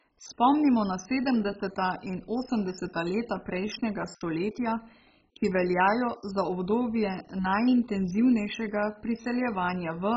Spomnimo na sedemdeseta in osemdeseta leta prejšnjega stoletja, ki veljajo za obdobje najintenzivnejšega priseljevanja v